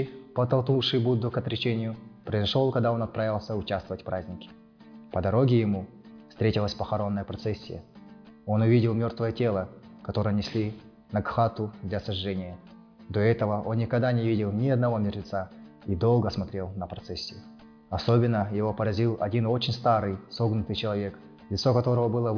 подтолкнувший Будду к отречению, произошел, когда он отправился участвовать в празднике. По дороге ему встретилась похоронная процессия. Он увидел мертвое тело, которое несли на кхату для сожжения. До этого он никогда не видел ни одного мертвеца и долго смотрел на процессию. Особенно его поразил один очень старый, согнутый человек, лицо которого было